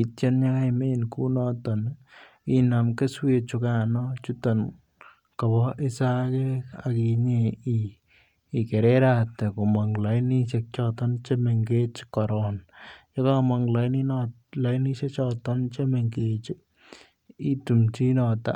yeitya ye kaimin kounoton inam keswek chuton kobo isagek ak ikererate komong lainisiek choton chemengech korok ye kamong lainisiek choton chemengech itumchinoto